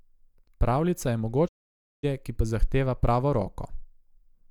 Pravljica je mogočno ki pa zahteva pravo roko.